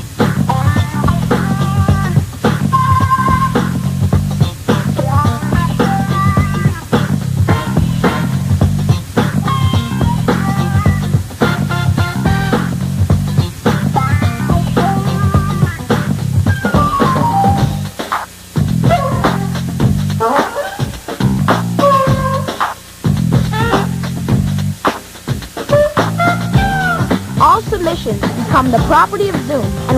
become the property of Zoom and